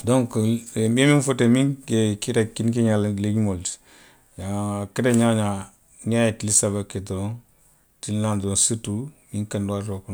Donku i ye miŋ fo tew miŋ keta kini keeňaa la leegumoolu ti. Aŋ a keta ňaa woo ňaa niŋ a ye tili saba ke doroŋ, tili naani doroŋ siritu ňiŋ kandi waatoo kono,